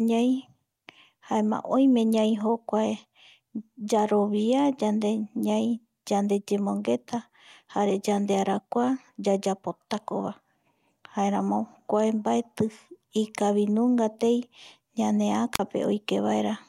ñai jaema oime ñaï jokuae yarovia yande ñai yandeyemongeta jare yandearakua yayapotako jaeramo kuae mbaeti ikavi nungatei ñaneakape oike vaera